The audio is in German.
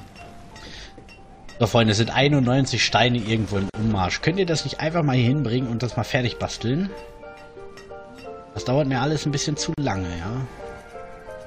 So, Freunde, es sind 91 Steine irgendwo im Ummarsch. Könnt ihr das nicht einfach mal hier hinbringen und das mal fertig basteln? Das dauert mir alles ein bisschen zu lange, ja.